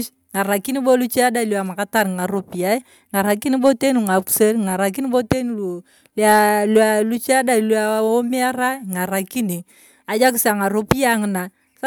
lakini bo luchie dai luemakaitor ng’aropiyae ing’arakini boteni ng’apuseru, ing’araki beteni a lua lua luchie dai luemiara ing’arakini ajokis ang’aropiyae ng’ina.